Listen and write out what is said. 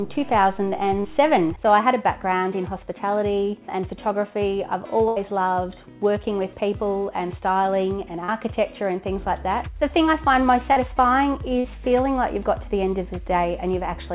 2007. So I had a background in hospitality and photography. I've always loved working with people and styling and architecture and things like that. The thing I find most satisfying is feeling like you've got to the end of the day and you've actually